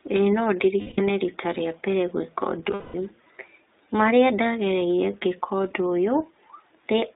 Ĩĩ no ndirikane rita rĩa mbere gwĩka ũndũ ũyũ. Marĩa ndagereire ngĩka ũndũ ũyũ,